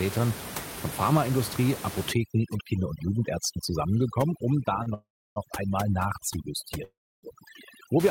Vertretern von Pharmaindustrie, Apotheken und Kinder- und Jugendärzten zusammengekommen, um da noch einmal nachzujustieren. Wo wir